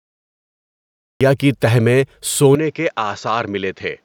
دریا کی تہہ میں سونے کے آثار ملے تھے۔